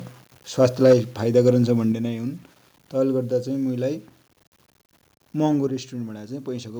स्वाथ लाइ फाइदा गरन्छ भन्ने नाइ हुन । तैले गर्दा चाइ मुइलाइ महङो रेस्टूरैन्ट भनेको पैसाको